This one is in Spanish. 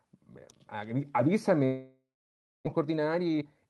eh, avi- avísame coordinar y,